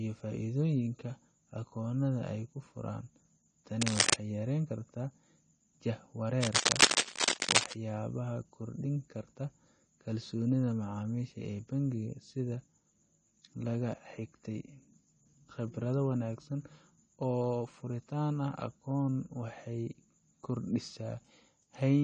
faa'iidooyinka akoonka ay furaan. Tani waxay yareyn kartaa jahwareerka waxayna kordhin kartaa kalsoonida macaamiisha ee bangiga. Sida laga xigtay khibradda wanaagsan oo furitan akoon waxay kordhisaa